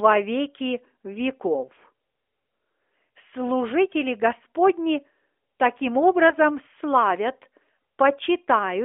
во веки веков. Служители Господни таким образом славят, почитают